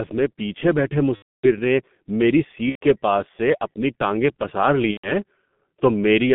میں پیچھے بیٹھے مسافر نے میری سیٹ کے پاس سے اپنی ٹانگیں پسار لی ہیں تو میری